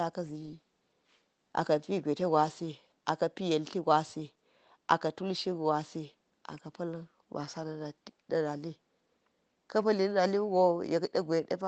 a ka̱ pi gwete gwa si a ka̱ pi yelti gwasi aka̱ tul shin gwasi a ka̱ pa̱l yelti na̱ nali ka̱ pa̱li na̱ nali wugo yek